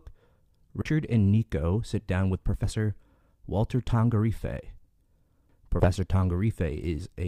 Richard and Nico sit down with Professor Walter Tangarife. Professor Tangarife is a